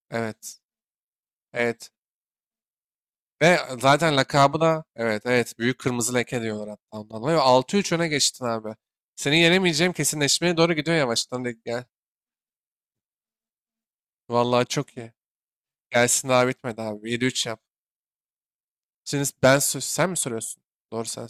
Evet. Evet. Ve zaten lakabı da evet evet büyük kırmızı leke diyorlar hatta ondan dolayı. Ve 6-3 öne geçtin abi. Seni yenemeyeceğim kesinleşmeye doğru gidiyor yavaştan lig gel. Vallahi çok iyi. Gelsin daha bitmedi abi. Yedi üç yap. Şimdi ben sö- sen mi soruyorsun? Doğru sen